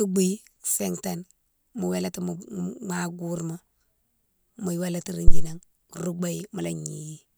soubou sintane mo gouilétine ma kourma mo gouilétini nan, roubéyi mola gnighi,